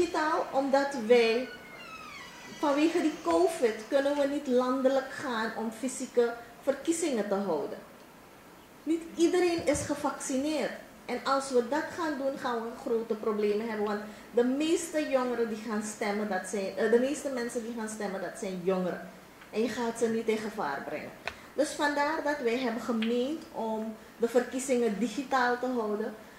Digitaal omdat wij vanwege die COVID kunnen we niet landelijk gaan om fysieke verkiezingen te houden. Niet iedereen is gevaccineerd. En als we dat gaan doen, gaan we grote problemen hebben. Want de meeste jongeren die gaan stemmen, dat zijn, eh, de meeste mensen die gaan stemmen, dat zijn jongeren. En je gaat ze niet in gevaar brengen. Dus vandaar dat wij hebben gemeend om de verkiezingen digitaal te houden.